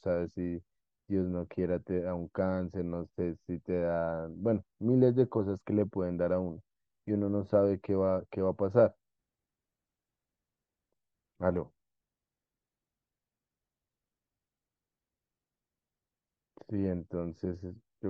sabes si Dios no quiera te da un cáncer, no sé si te da, bueno, miles de cosas que le pueden dar a uno y uno no sabe qué va, qué va a pasar. Aló. Sí, entonces es- yo